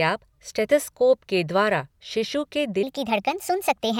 आप स्टेथोस्कोप के द्वारा शिशु के दिल की धड़कन सुन सकते